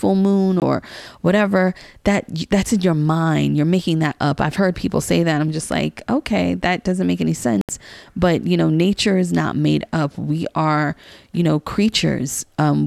full moon or whatever that that's in your mind you're making that up i've heard people say that i'm just like okay that doesn't make any sense but you know nature is not made up we are you know creatures um,